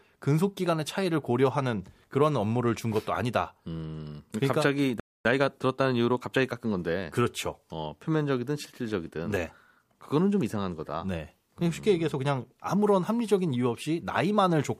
근속 기간의 차이를 고려하는 그런 업무를 준 것도 아니다. 음, 그러니까 갑자기 나이가 들었다는 이유로 갑자기 깎은 건데. 그렇죠. 어, 표면적이든 실질적이든. 네. 그거는 좀 이상한 거다. 네. 그냥 쉽게 음. 얘기해서 그냥 아무런 합리적인 이유 없이 나이만을